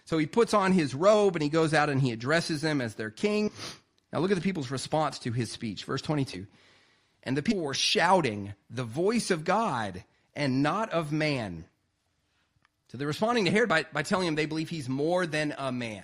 so he puts on his robe and he goes out and he addresses them as their king. Now look at the people's response to his speech. Verse 22. And the people were shouting, the voice of God and not of man. So they're responding to Herod by, by telling him they believe he's more than a man.